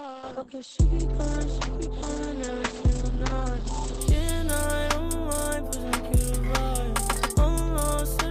Okay, she can come, she can